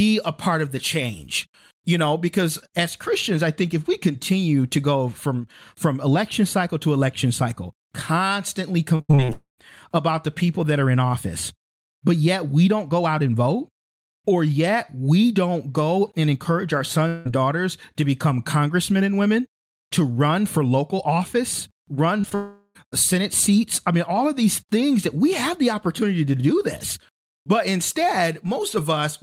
be a part of the change you know because as christians i think if we continue to go from from election cycle to election cycle constantly complaining about the people that are in office but yet we don't go out and vote or yet we don't go and encourage our sons and daughters to become congressmen and women, to run for local office, run for Senate seats. I mean, all of these things that we have the opportunity to do this. But instead, most of us,